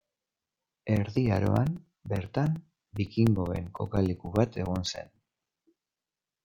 Erdi Aroan bertan bikingoen kokaleku bat egon zen.